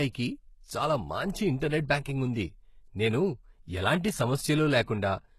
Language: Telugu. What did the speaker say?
చాలా మంచి ఇంటర్నెట్ బ్యాంకింగ్ ఉంది. నేను ఎలాంటి సమస్యలు లేకుండా